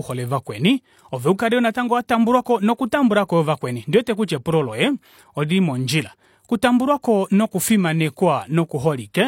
uhole vakweni ove ukale yoo natango watambulwako noku tambulako yoo vakweni ondiwete kutya epulo loye olili mondjila. Okutambulwako nokufimanekwa noku holike